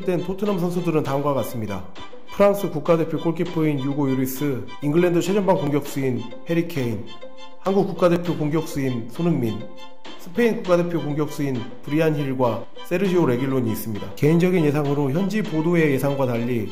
토트넘 선수들은 다음과 같습니다. 프랑스 국가대표 골키퍼인 유고 유리스, 잉글랜드 최전방 공격수인 해리케인, 한국 국가대표 공격수인 손흥민, 스페인 국가대표 공격수인 브리안 힐과 세르지오 레길론이 있습니다. 개인적인 예상으로 현지 보도의 예상과 달리